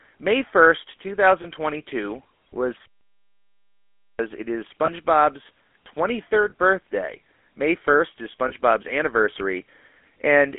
May 1st, 2022 was because it is SpongeBob's 23rd birthday. May 1st is SpongeBob's anniversary, and